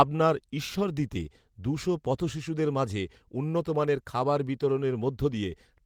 পাবনার ঈশ্বরদীতে দুশো পথশিশুদের মাঝে উন্নতমানের খাবার বিতরণের মধ্য দিয়ে